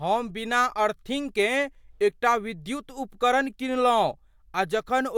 हम बिना अर्थिन्गकेँ एक टा विद्युत उपकरण किनलहुँ आ जखन